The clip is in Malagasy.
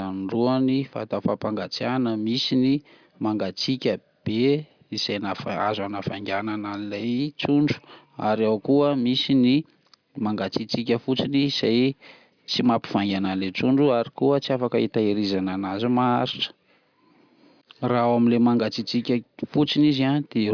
roa ny vata fampangatsihana misy ny mangatsika be izay ava- azo anavaiganana an'ilay trondro, ary ao koa misy ny mangatsitsika fotsiny izay tsy mampy faiganana le trondro ary ko tsy afaka hitahirizana an'azy maharitra. Raha ao amin'ilay mangatsitsika fotsiny izy ah de